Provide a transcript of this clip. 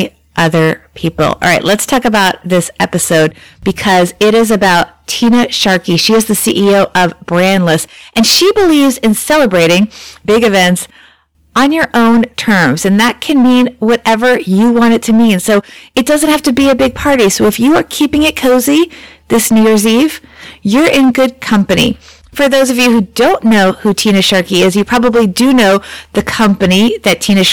other people. All right, let's talk about this episode because it is about Tina Sharkey. She is the CEO of Brandless and she believes in celebrating big events on your own terms. And that can mean whatever you want it to mean. So it doesn't have to be a big party. So if you are keeping it cozy this New Year's Eve, you're in good company. For those of you who don't know who Tina Sharkey is, you probably do know the company that Tina